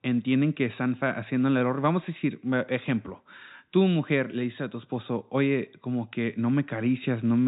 entienden que están haciendo el error. Vamos a decir, ejemplo, tu mujer le dice a tu esposo, oye, como que no me caricias, no